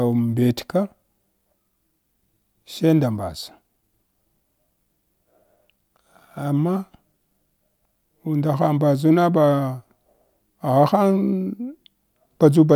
mbetka hye nda mbaʒ amma unda ha mbaʒuna bah aghahang badʒubadʒa